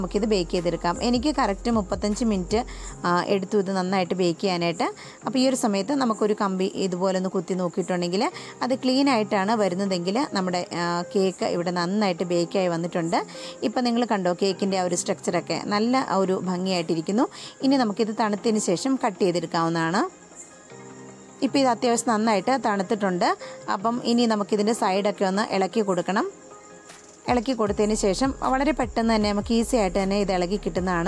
നമുക്കിത് ബേക്ക് ചെയ്തെടുക്കാം എനിക്ക് കറക്റ്റ് മുപ്പത്തഞ്ച് മിനിറ്റ് എടുത്തു ഇത് നന്നായിട്ട് ബേക്ക് ചെയ്യാനായിട്ട് അപ്പോൾ ഈ ഒരു സമയത്ത് നമുക്കൊരു കമ്പി ഇതുപോലെ ഒന്ന് കുത്തി നോക്കിയിട്ടുണ്ടെങ്കിൽ അത് ക്ലീൻ ആയിട്ടാണ് വരുന്നതെങ്കിൽ നമ്മുടെ കേക്ക് ഇവിടെ നന്നായിട്ട് ബേക്കായി വന്നിട്ടുണ്ട് ഇപ്പം നിങ്ങൾ കണ്ടോ കേക്കിൻ്റെ ആ ഒരു സ്ട്രക്ചറൊക്കെ നല്ല ഒരു ഭംഗിയായിട്ടിരിക്കുന്നു ഇനി നമുക്കിത് തണുത്തതിന് ശേഷം കട്ട് ചെയ്തെടുക്കാവുന്നതാണ് ഇപ്പോൾ ഇത് അത്യാവശ്യം നന്നായിട്ട് തണുത്തിട്ടുണ്ട് അപ്പം ഇനി നമുക്കിതിൻ്റെ സൈഡൊക്കെ ഒന്ന് ഇളക്കി കൊടുക്കണം ഇളക്കി കൊടുത്തതിന് ശേഷം വളരെ പെട്ടെന്ന് തന്നെ നമുക്ക് ഈസി ആയിട്ട് തന്നെ ഇത് ഇളകി കിട്ടുന്നതാണ്